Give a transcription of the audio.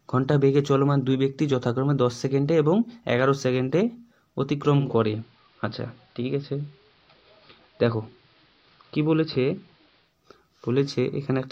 ঘন্টা বেগে চলমান দুই ব্যক্তি যথাক্রমে দশ সেকেন্ডে এবং এগারো সেকেন্ডে অতিক্রম করে আচ্ছা ঠিক আছে দেখো কি বলেছে বলেছে এখানে একটা